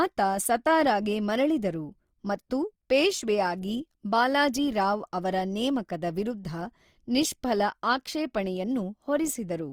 ಆತ ಸತಾರಾಗೆ ಮರಳಿದರು, ಮತ್ತು ಪೇಶ್ವೆಯಾಗಿ ಬಾಲಾಜಿ ರಾವ್ ಅವರ ನೇಮಕದ ವಿರುದ್ಧ ನಿಶ್ಫಲ ಆಕ್ಷೇಪಣೆಯನ್ನು ಹೊರಿಸಿದರು.